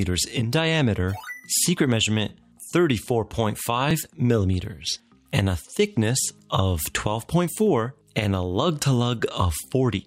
in diameter, secret measurement 34.5 millimeters and a thickness of 12.4 and a lug to lug of 48